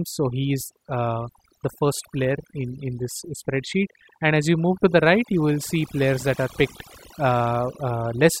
so he is uh, the first player in in this spreadsheet and as you move to the right you will see players that are picked uh, uh, less